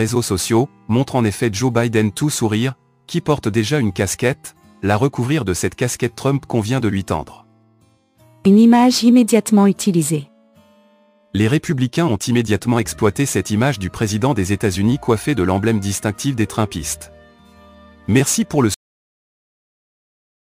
réseaux sociaux, montre en effet Joe Biden tout sourire, qui porte déjà une casquette, la recouvrir de cette casquette Trump convient de lui tendre. Une image immédiatement utilisée. Les républicains ont immédiatement exploité cette image du président des États-Unis coiffé de l'emblème distinctif des Trumpistes. Merci pour le